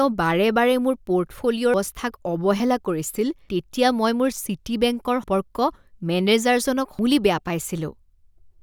তেওঁ বাৰে বাৰে মোৰ পৰ্টফোলিঅ'ৰ অৱস্থাক অৱহেলা কৰিছিল তেতিয়া মই মোৰ চিটিবেংকৰ সম্পৰ্ক মেনেজাৰজনক সমূলি বেয়া পাইছিলোঁ।